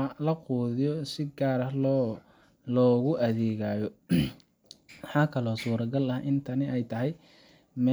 la quudiyo si gaar ah loogu adeegayo. Waxaa kale oo suuragal ah in tani tahay